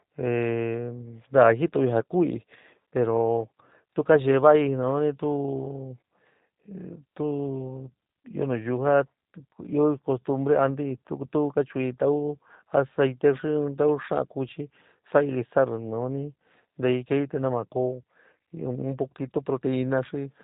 ee ntad jitou ja kuúi pero tú kayee voi na nani tú, tú io nayuu ja io costom bieí to kachui tau aceita xii in tau xaó tachi; zai guisar na nani tau dei kei na nia koo in poquito proteína xii